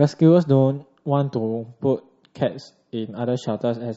rescuers don't want to put cats in other shelters as